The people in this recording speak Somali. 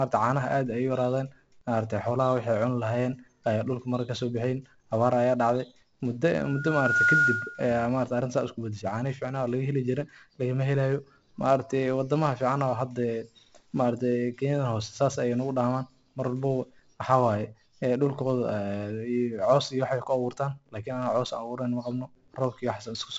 maragtay canaha ad aya uyaradan xolaha waxay cuni lahayeen dulka Marka kasobaxeeynin abaar aya dacday muda maragtay kadib aya maragtay arinta sa iskubadashay canihi ficna lagaheli jiray lagamhelayo maragtay wadamaha fican e kenyadan hoosa sas nagudaman marwalbaba waxawaya dhulkoda aya cows i wax aykubuurtan cows abuurana maqabno rob iyo waxas an iskasuugna